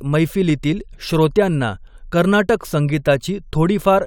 मैफिलीतील श्रोत्यांना कर्नाटक संगीताची थोडीफार